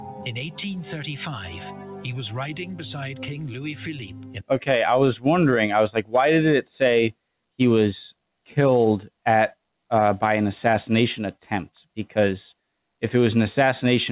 In 1835, he was riding beside King Louis Philippe. okay, I was wondering, I was like, why did it say he was killed at uh, by an assassination attempt because if it was an assassination